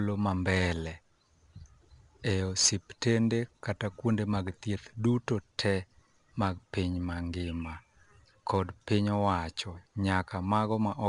ma mbele e osiptende kata kuonde mag thieth duoto te mag piny mangima. Kod piny owacho nyaka mago maok